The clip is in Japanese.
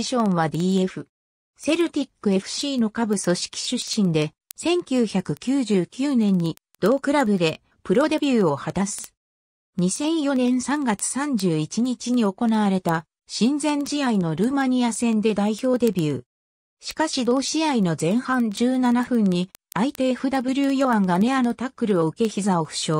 ションは DF。セルティック FC の下部組織出身で、1999年に同クラブでプロデビューを果たす。2004年3月31日に行われた親善試合のルーマニア戦で代表デビュー。しかし同試合の前半17分に ITFW ヨアンがネアのタックルを受け膝を負傷、